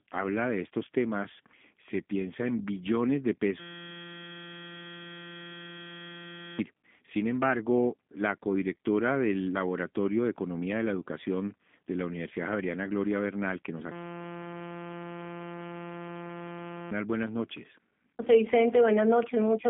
habla de estos temas, se piensa en billones de pesos salir. Sin embargo, la codirectora del Laboratorio de Economía de la Educación de la Universidad Javeriana Gloria Bernal, que nos Bernal, buenas noches. José Vicente, buenas noches. Muchas